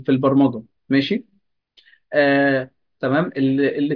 في البرمجه ماشي آه، تمام الاثنين